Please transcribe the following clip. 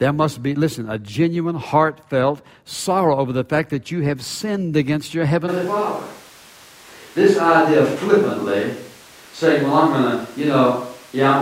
There must be, listen, a genuine, heartfelt sorrow over the fact that you have sinned against your Heavenly Father. This idea of flippantly saying, Well, I'm going to, you know, yeah, I'm going